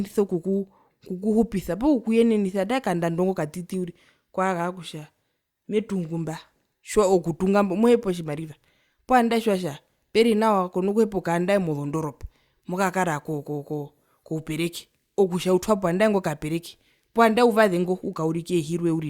okukukuhupisa poo okukuyenenisa nandae okandando ingo katiti uriri kuwahaa kutja metungu mba okutunga mbo mohepa otjimariva poo andae tjiwatja peri nawa konokuhepa nandae mozondoropa mokakara ko ko ko koupereke okutja utwapo nangae ingo kapereke poo andae uvaze ukaurike indehi roye uriri